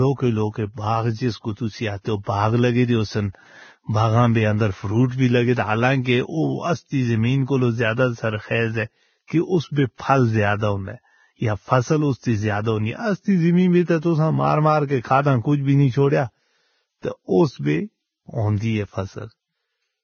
لو کے لو کے بھاگ۔ جیس کُتُسیاں تو وو بھاگ لگی تھی۔ اُس باگھا میں اندر پھل بھی لگے تھے۔ حالانکہ وو استی زمین کو تو زیادہ ہے کہ اُس بھی پھل زیادہ ہون۔ یہ فصل اُستی سے زیادہ نہیں، اِستی سی بھی مار مار کے کھاتا، کچھ بھی نہیں چھوڑا۔ تو اُسوی ہوتی ہے فصل